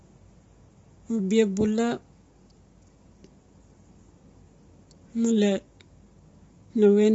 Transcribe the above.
Bia bula male nawe